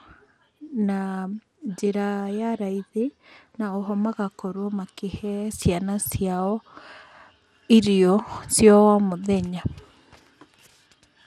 na njĩra ya raithi na oho magakorwo makĩhe ciana ciao irio cia o mũthenya.